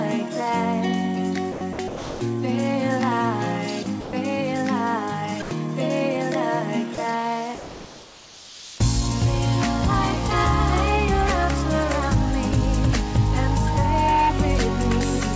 like that